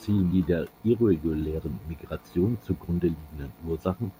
Ziel muss die der irregulären Migration zugrundeliegenden Ursachen